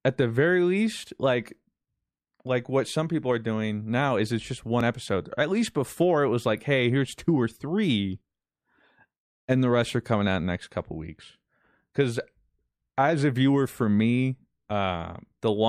at the very least like like what some people are doing now is it's just one episode at least before it was like hey here's two or three and the rest are coming out in the next couple weeks because as a viewer for me uh, the